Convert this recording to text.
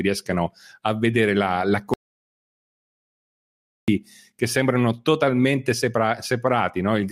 riescano a vedere la, la mondi che sembrano totalmente separa- separati, no? il